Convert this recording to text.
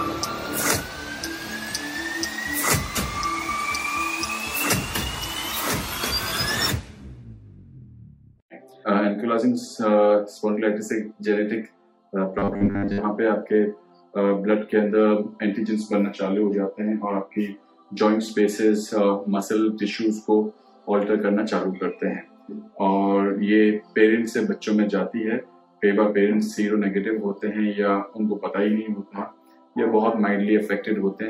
Parkinson's spondylitis uh, एक genetic problem uh, है जहाँ पे आपके ब्लड uh, के अंदर एंटीजेंस बनना चालू हो जाते हैं और आपकी जॉइंट स्पेसेस मसल टिश्यूज को ऑल्टर करना चालू करते हैं और ये पेरेंट्स से बच्चों में जाती है पेबा पेरेंट्स सीरो नेगेटिव होते हैं या उनको पता ही नहीं होता या बहुत माइंडली अफेक्टेड होते